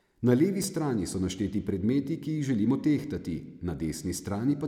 Na levi strani so našteti predmeti, ki jih želimo tehtati, na desni strani pa